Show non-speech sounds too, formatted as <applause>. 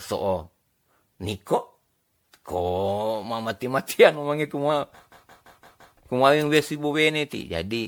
soo niko ko mamate matian <laughs> mange kuma kumaweng we si wowene ti jadi